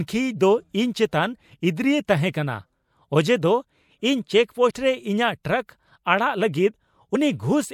ᱛᱩᱱᱠᱷᱤᱭᱤᱡ ᱫᱚ ᱤᱧ ᱪᱮᱛᱟᱱ ᱤᱫᱨᱤᱭ ᱛᱟᱦᱮᱸ ᱠᱟᱱᱟ, ᱚᱡᱮᱫᱚ ᱤᱧ ᱪᱮᱠᱯᱳᱥᱴ ᱨᱮ ᱤᱧᱟᱜ ᱴᱨᱟᱠ ᱟᱲᱟᱜ ᱞᱟᱹᱜᱤᱫ ᱩᱱᱤ ᱜᱷᱩᱥ